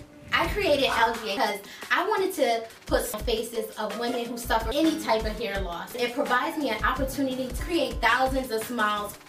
I created LGH because I wanted to put on faces of women who suffer any type of hair loss. It provides me an opportunity to create thousands of smiles